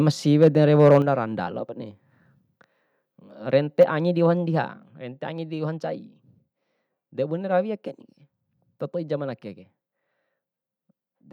masiwe de rewo ronda randa pani, rente angi diwoha ndiha, rente angi diwoha ncai, de bune rawi akeni, to toi jaman akeke, de